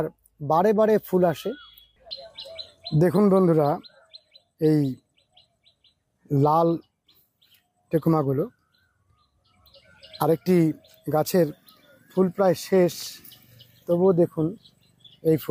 বারে বারে ফুল আসে দেখুন বন্ধুরা এই লাল টেকোমাগুলো আরেকটি গাছের ফুল প্রায় শেষ তবুও দেখুন এই